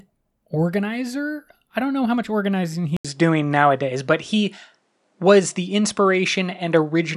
organizer. I don't know how much organizing he's doing nowadays, but he was the inspiration and original